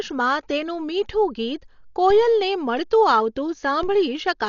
આકાશમાં તેનું મીઠું ગીત કોયલને મળતું આવતું સાંભળી શકાય